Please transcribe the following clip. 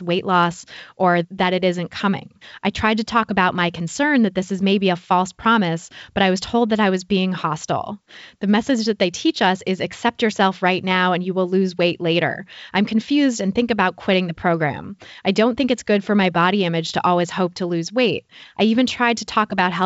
weight loss or that it isn't coming. I tried to talk about my concern that this is maybe a false promise, but I was told that I was being hostile. The message that they teach us is accept yourself right now and you will lose weight later. I'm confused and think about quitting the program. I don't think it's good for my body image to always hope to lose weight. I even tried tried to talk about health